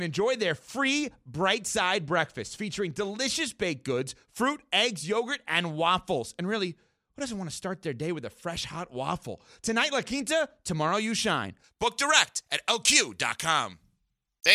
enjoy their free bright side breakfast featuring delicious baked goods, fruit, eggs, yogurt, and waffles. And really, who doesn't want to start their day with a fresh hot waffle? Tonight, La Quinta, tomorrow, you shine. Book direct at lq.com. Thank